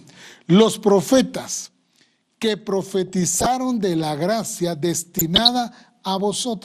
los profetas que profetizaron de la gracia destinada a vosotros,